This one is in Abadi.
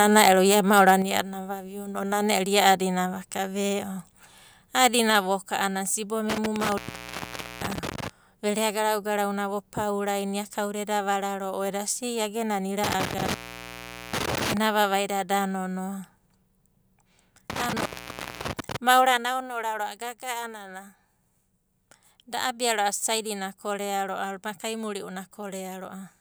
nana ero ia maorana ia'adina vaviuna o nana ero ia'adina vaka. Ve'o a'adina voka a'ana sibomu Verea garau garau na vapaurainia kauda eda vararo'o eda sia ei agenana ena vavaida da nonoa maorana aonora ro'ava gaga'a a'ana da a'abia ro'ava saidinai akorea ro'ava kaimuri'unai akorea ro'ava.